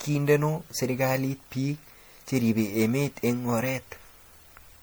kindeno serikalit biik cheribe emet eng oret